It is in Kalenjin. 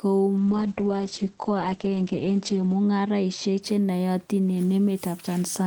kou mo dewji, konagenge en chemugaraishek chenayati en emet ap. tanzania.